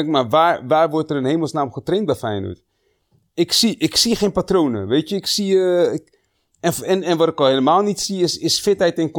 denkt: maar waar, waar wordt er in hemelsnaam getraind bij Feyenoord? ik zie, ik zie geen patronen. Weet je, ik zie. Eh, ik, en, en, en wat ik al helemaal niet zie is, is fitheid en